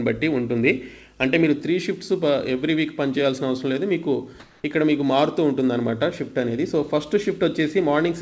బట్టి ఉంటుంది అంటే మీరు త్రీ షిఫ్ట్స్ ఎవ్రీ వీక్ పనిచేయాల్సిన అవసరం లేదు మీకు ఇక్కడ మీకు మారుతూ ఉంటుందన్నమాట షిఫ్ట్ అనేది సో ఫస్ట్ షిఫ్ట్ వచ్చేసి మార్నింగ్